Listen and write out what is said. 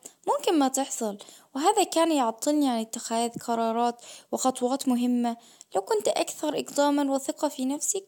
ممكن ما تحصل وهذا كان يعطلني عن اتخاذ قرارات وخطوات مهمة لو كنت أكثر إقداما وثقة في نفسي